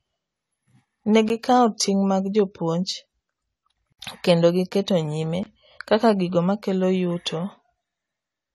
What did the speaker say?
ne gikawo ting mag jopuonj kendo giketo nyime(kaka gigo makelo yuto,